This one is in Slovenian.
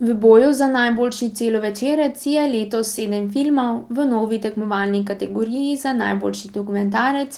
V boju za najboljši celovečerec je letos sedem filmov, v novi tekmovalni kategoriji za najboljši dokumentarec